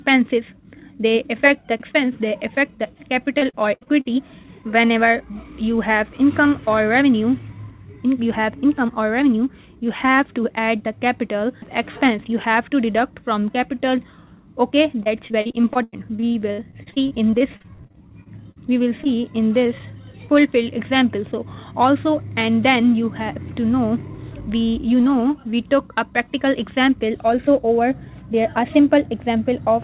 expenses they affect the expense they affect the capital or equity whenever you have income or revenue in, you have income or revenue you have to add the capital expense you have to deduct from capital okay that's very important we will see in this we will see in this fulfilled example so also and then you have to know we you know we took a practical example also over there a simple example of